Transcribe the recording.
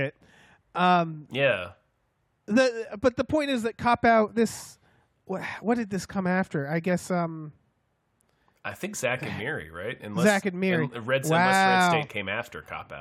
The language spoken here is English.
Um, yeah. The but the point is that cop out. This what, what did this come after? I guess um. I think Zach and Mary, right? Unless, Zach and Mary. And Red, wow. Red State came after Cop